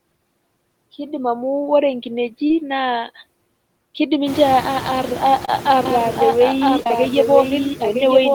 kidim amu ore nkineji naa kidim ninche ataa tewuei akeyie pookin . tenaa ewuei neirobi